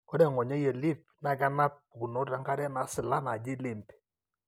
ore engonyoi elyph na kenap pukunoto enkare nasila naji lymph.